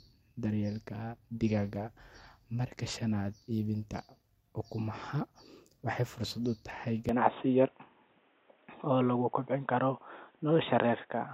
daryeelka digaagga. Marka shanaad, iibinta ukunaha waxay fursad u tahay ganacsi yar oo lagu kobcin karo nolosha reerka.